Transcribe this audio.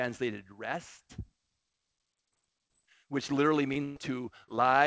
translated rest, which literally means to lie